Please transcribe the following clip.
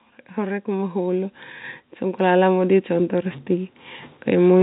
Tsong kolala modi tson tor ti koyu mui